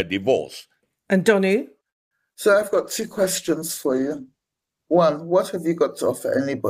divorce. And Donny? So I've got two questions for you. One, what have you got to offer anybody?